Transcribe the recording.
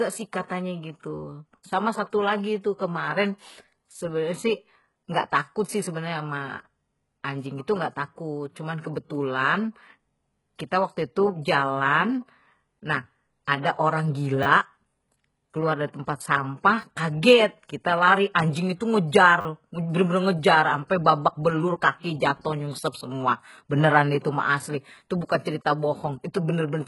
sih, katanya gitu sama satu lagi itu kemarin sih nggak takut sih sebenarnya sama anjing itu nggak takut cuma kebetulan, kita waktu itu jalan nah ada orang gila keluar dari tempat sampah, kaget kita lari anjing itu ngejar benar-benar ngejar sampai babak belur kaki jatuh nyungsep semua beneran itu mah asli itu bukan cerita bohong itu benar-benar